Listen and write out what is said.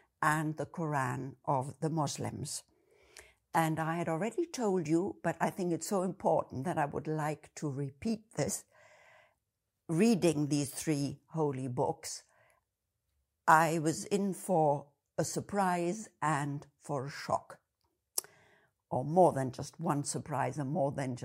and the Quran of the Muslims. And I had already told you, but I think it's so important that I would like to repeat this. Reading these three holy books, I was in for a surprise and for a shock, or more than just one surprise and more than